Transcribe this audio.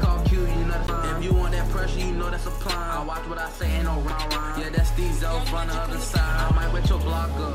call Q, you know that's slime. If you want that pressure, you know that's a plan. I watch what I say, ain't no rat my rhyme. Yeah, that's these elf on the other side. I might wet your block up.